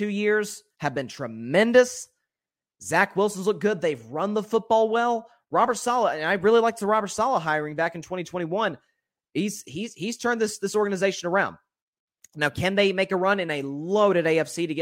two years have been tremendous. Zach Wilson's looked good. They've run the football well. Robert Saleh, and I really liked the Robert Saleh hiring back in 2021. He's he's he's turned this this organization around. Now, can they make a run in a loaded AFC to get